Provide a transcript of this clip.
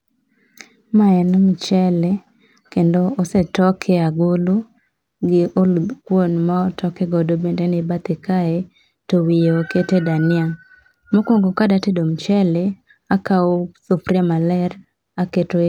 Mae en mchele kendo osetoke e agulu. Gi oluthkuon motoke godo bende ni bathe kae. To wiye oketie dania. Mokuongo kadwa tedo mchele to akawo sufuria maler aketo